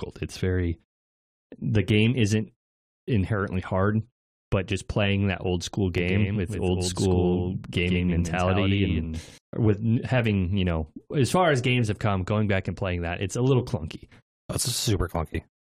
It's very the game isn't inherently hard, but just playing that old school game with old school gaming mentality and with having you know as far as games have come, going back and playing that, it's a little clunky. It's super clunky.